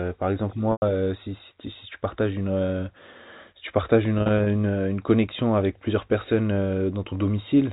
par exemple moi, euh, si, si, tu si tu partages une, euh, si tu partages une, euh, une, euh, une connexion avec plusieurs personnes euh, dans ton domicile,